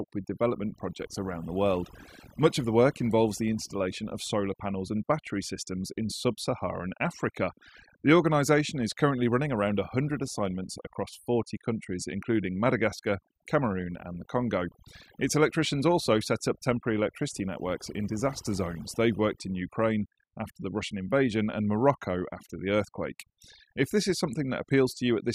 with development projects around the world. Much of the work involves the installation of solar panels and battery systems in sub Saharan Africa. The organisation is currently running around 100 assignments across 40 countries, including Madagascar, Cameroon, and the Congo. Its electricians also set up temporary electricity networks in disaster zones. They've worked in Ukraine after the Russian invasion and Morocco after the earthquake. If this this is something that appeals to you at this